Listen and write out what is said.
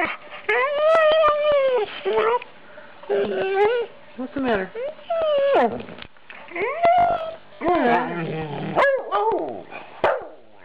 What's the matter? Whoa.